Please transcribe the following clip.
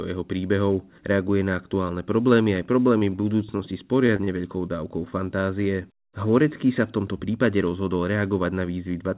jeho príbehov. Reaguje na aktuálne problémy aj problémy budúcnosti s poriadne veľkou dávkou fantázie. Horecký sa v tomto prípade rozhodol reagovať na výzvy